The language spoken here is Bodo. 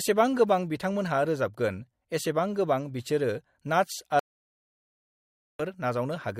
जेसेबां गोबां बिथांमोनहा रोजाबगोन, एसेबां गोबां बिसोरो नात्स गोदैफोर नाजावनो हागोन।